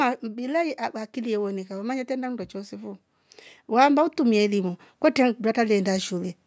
ma mbila ye abakilia wonika humaye tenda ndochozi vo, wamba utumie kwete nduwata lienda shule